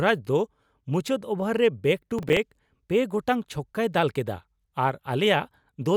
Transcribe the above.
ᱫᱚ ᱢᱩᱪᱟᱹᱫ ᱳᱵᱷᱟᱨ ᱨᱮ ᱵᱮᱠ ᱴᱩ ᱵᱮᱠ ᱯᱮ ᱜᱚᱴᱟᱝ ᱪᱷᱚᱠᱠᱟᱭ ᱫᱟᱞ ᱠᱮᱫᱟ ᱟᱨ ᱟᱞᱮᱭᱟᱜ ᱫᱚᱞ